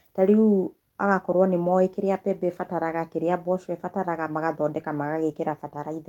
ta rĩu agakoragwo nĩ moĩ kĩrĩa mbembe ĩrabatara, kĩrĩa mboco ĩrabatara, magathondeka magagĩkĩra bataraitha-inĩ,